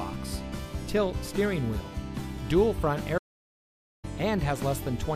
locks, tilt steering wheel dual front and has less than